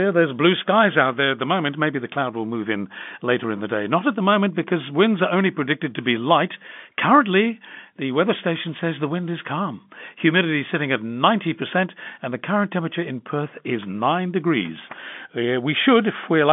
there's blue skies out there at the moment. Maybe the cloud will move in later in the day. Not at the moment because winds are only predicted to be light. Currently, the weather station says the wind is calm. Humidity is sitting at 90%, and the current temperature in Perth is 9 degrees. Uh, we should, if we're